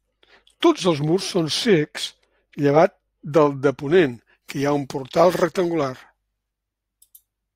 Tots els murs són cecs llevat del de ponent que hi ha un portal rectangular.